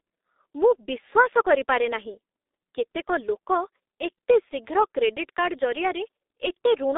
ମୁଁ ବିଶ୍ୱାସ କରିପାରେ ନାହିଁ, କେତେକ ଲୋକ ଏତେ ଶୀଘ୍ର କ୍ରେଡିଟ୍ କାର୍ଡ ଜରିଆରେ ଏତେ ଋଣ